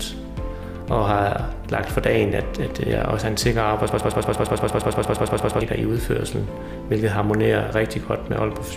og har lagt for dagen, at, at det er også en sikker arbejdsplads parameter i udførelsen, hvilket harmonerer rigtig godt med alle